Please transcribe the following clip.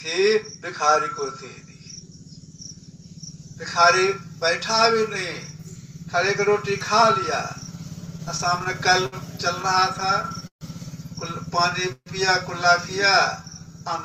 थी भिखारी को दे दी भिखारी बैठा भी नहीं खाली एक रोटी खा लिया सामने कल चल रहा था कुल पानी पिया कुल्ला किया